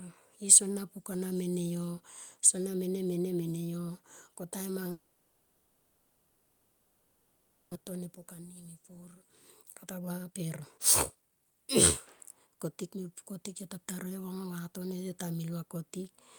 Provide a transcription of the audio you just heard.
iso na pukana mene yo sona mene, mene, mene yo ko taim anga katone pukani mepur katagua per kotik yo pu taroye aunga vatono ta mil va kotik